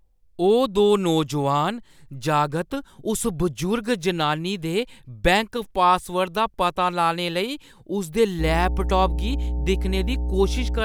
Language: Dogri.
ओह् दो नौजोआन जागत उस बजुर्ग जनानी दे बैंक पासवर्ड दा पता लाने लेई उसदे लैपटाप गी दिक्खने दी कोशश